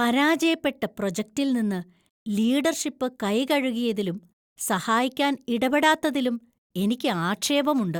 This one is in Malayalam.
പരാജയപ്പെട്ട പ്രൊജക്ടിൽ നിന്ന് ലീഡർഷിപ്പ് കൈ കഴുകിയതിലും , സഹായിക്കാൻ ഇടപെടാത്തത്തിലും എനിക്ക് ആക്ഷേപമുണ്ട്